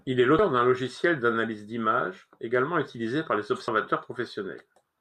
Il est l'auteur d'un logiciel d'analyse d'images également utilisé par les observateurs professionnels.